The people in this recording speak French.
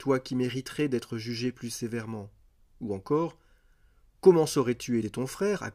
toi qui mériterais d'être jugé plus sévèrement Ou encore, comment saurais-tu aider ton frère à